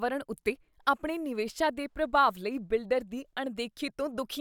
ਉੱਤੇ ਆਪਣੇ ਨਿਵੇਸ਼ਾਂ ਦੇ ਪ੍ਰਭਾਵ ਲਈ ਬਿਲਡਰ ਦੀ ਅਣਦੇਖੀ ਤੋਂ ਦੁੱਖੀ